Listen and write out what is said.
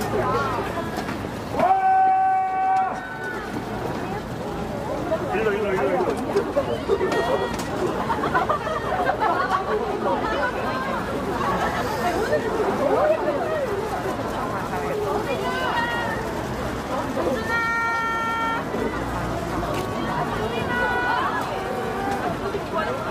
일로 일로 일로 일로